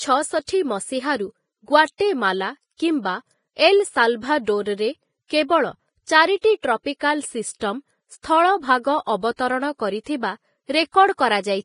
ଛଅଷଠି ମସିହାରୁ ଗ୍ୱାଟେମାଲା କିମ୍ବା ଏଲ୍‌ସାଲ୍‌ଭାଡୋର୍‌ରେ କେବଳ ଚାରିଟି ଟ୍ରପିକାଲ୍ ସିଷ୍ଟମ୍‌ ସ୍ଥଳଭାଗ ଅବତରଣ କରିଥିବା ରେକର୍ଡ଼ କରାଯାଇଛି